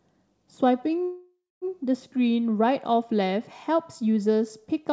swiping the screen right of left helps users pick